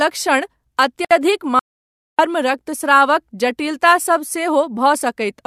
लक्षण अत्यधिक धर्म रक्तस्रावक जटिलता सभ सेहो भऽ सकैत